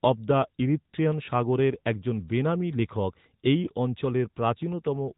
of the Erythraean সাগরের একজন বেনামী লেখক এই অঞ্চলের প্রাচীনতম